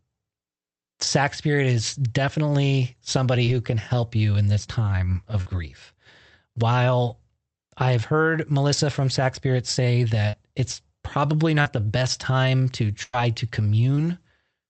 Sac Spirit is definitely somebody who can help you in this time of grief. While I've heard Melissa from Sac Spirit say that it's probably not the best time to try to commune